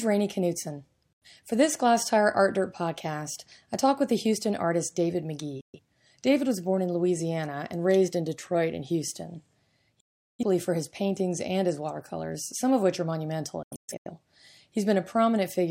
Rainey Knudson. For this Glasstire Art Dirt podcast, I talk with the Houston artist David McGee. David was born in Louisiana and raised in Detroit and Houston. He's equally for his paintings and his watercolors, some of which are monumental in scale. He's been a prominent figure